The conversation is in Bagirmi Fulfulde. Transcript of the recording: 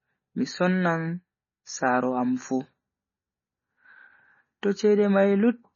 mi sonnan saaro am fu. To cede mai lutti